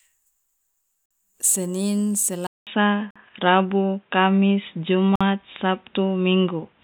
Senin selasa rabu kamis jumat sabtu minggu.